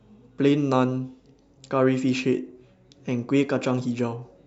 Plain Naan Curry Fish Head and Kueh Kacang Hijau